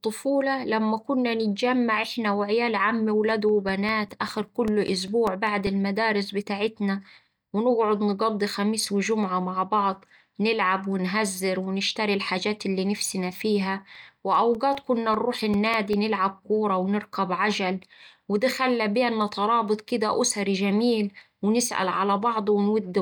الطفولة لما كنا نتجمع إحنا وعيال عمي ولاد وبنات آخر كل أسبوع بعد المدارس بتاعتنا ونقعد نقضي خميس وجمعة مع بعض نلعب ونهزر ونشتري الحاجات اللي نفسنا فيها وأوقات كنا نروح النادي نلعب كورة ونركب عجل وده خلا بينا ترابط كدا أسري جميل ونسأل على بعض ونود